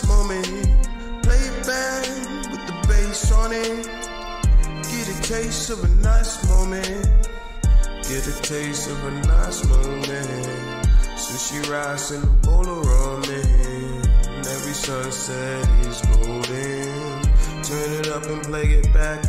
moment play it back with the bass on it. Get a taste of a nice moment. Get a taste of a nice moment. Sushi rice and a bowl of ramen. every sunset is golden. Turn it up and play it back